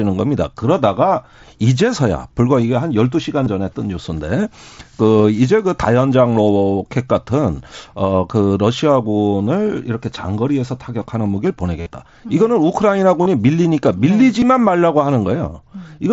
겁니다. 그러다가 이제서야 불과 이게 한 12시간 전에 뜬 뉴스인데 그 이제 그 다연장 로켓 같은 어 그 러시아군을 이렇게 장거리에서 타격하는 무기를 보내겠다. 음. 이거는 우크라이나군이 밀리니까 네. 밀리지만 말라고 하는 거예요. 음. 이건